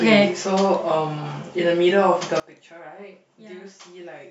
okay so um in the middle of the picture right do you see like